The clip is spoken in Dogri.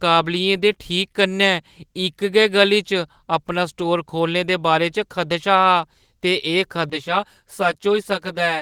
मकाबलियें दे ठीक कन्नै इक गै ग'ली च अपना स्टोर खोह्‌लने दे बारे च खदशा हा ते एह् खदशा सच होई सकदा